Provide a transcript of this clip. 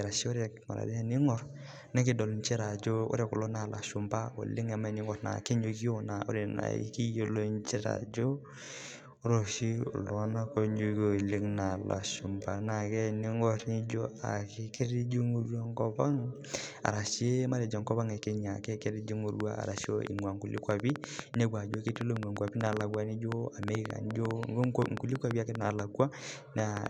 arashu ore tening'or kulo naa ilashumba amu tening'or naa kenyokio naa oree naaji miyiolo njere Ajo ore oshi iltung'ana onyokio oleng naa elashumba naa tening'or nijo aa ketijingutua enkop Ang arashu matejo eing'ua nkulie kwapie ninepu Ajo ketii loingua nkwapii nalakua nijio America nkulie kwapie ake nalakua naa ketijingutua enkop Ang ee Kenya naa tening'or keeta